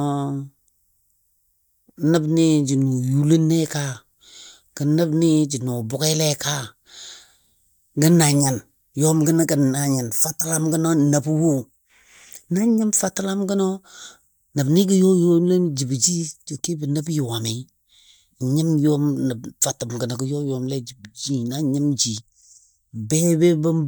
nəbni gə nɔɔ yʊlənlei ka? Gə nəbni jə nɔɔ bʊgelei ka? Gə na nyin? Yɔm gənɔ gəna nyin? Fatəlam gənɔ nabə wo? Nan nyim fatəlam gənɔ nəbni gə yɔ yɔmle jəbɔ ji, jə kebɔ nəb yʊwami, n nyim yɔm nəb fatəma gənɔ gə yɔ yɔmle jəbɔ ji na nyim ji, be ba ban